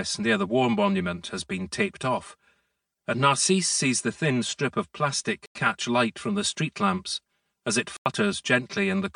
near the war monument has been taped off, and Narcisse sees the thin strip of plastic catch light from the street lamps as it flutters gently in the